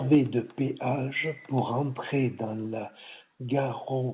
de péage pour entrer dans la Garrotxa